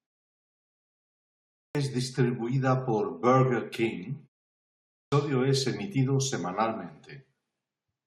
es distribuida por Burger King, episodio es emitido semanalmente.